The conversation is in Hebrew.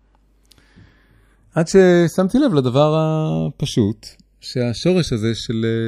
עד ששמתי לב לדבר הפשוט, שהשורש הזה של